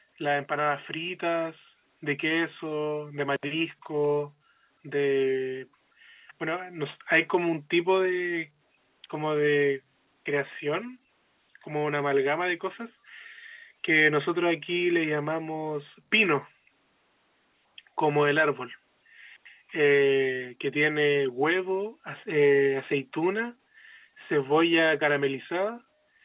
las empanadas fritas, de queso, de marisco, de Bueno, nos- hay como un tipo de, como de creación, como una amalgama de cosas, que nosotros aquí le llamamos pino, como el árbol, eh, que tiene huevo, ace- eh, aceituna, cebolla caramelizada